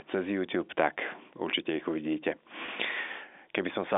cez YouTube, tak určite ich uvidíte. Keby som sa